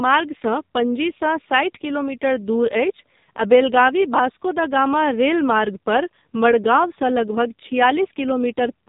सड़कमार्गसँ पणजीसँ साठि किलोमीटर दूर अछि आ बेलगावी वास्को दा गामा रेलमार्ग पर मडगांवसँ लगभग छियालीस किलोमीटर